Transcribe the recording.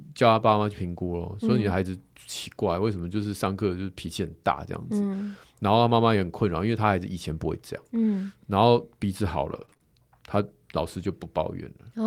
叫他爸妈去评估了，说你的孩子奇怪，为什么就是上课就是脾气很大这样子，嗯，然后他妈妈也很困扰，因为他孩子以前不会这样，嗯，然后鼻子好了，他老师就不抱怨了，